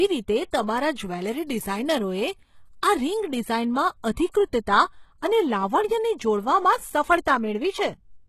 રીતે તમારા જ્વેલરી ડિઝાઇનરોએ આ રીંગ ડિઝાઇનમાં અધિકૃતતા અને લાવણ્યને જોડવામાં સફળતા મેળવી છે.